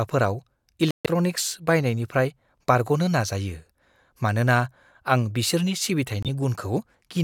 गलाफोराव इलेक्ट्र'निक्स बायनायनिफ्राय बारग'नो नाजायो, मानोना आं बिसोरनि सिबिथायनि गुनखौ